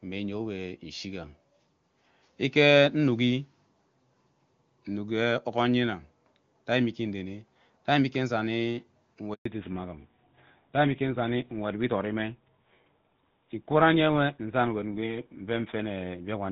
mme nyo ewe nshiga ike nuuki nnuk onyena rai mme ike nreme rai mme ike nzaniee nwet edidimi aghum rai mme ike uzani nwet we idorime ukwuranyewe uzan nwet egwee nve fene ee biakpen